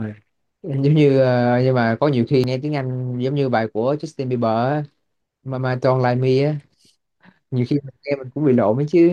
rồi. giống như ờ, nhưng mà có nhiều khi nghe tiếng Anh giống như bài của Justin Bieber á, mà mà Don't Like Me á nhiều khi mình nghe mình cũng bị lộn ấy chứ